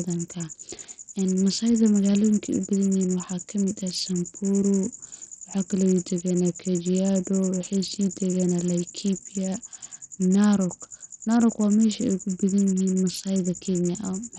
southanka, in maasayda magaaloyinkay u badan yihiin waxa kamid ah samburu, waxakale oo deegana kajiado, waxay si deeggana laikipia, narok. Narok waa mesha ay kubadan yihiin maasayda Kenya,